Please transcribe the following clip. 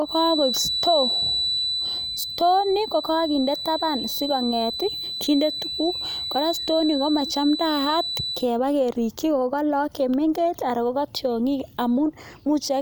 kogoik store. Store nii koginde taban sikong'et ii kinde tuguk, kora store ni komachamdaat keba kerigyi ngo ka lagok chemengech anan koga tyong'ik amun imuch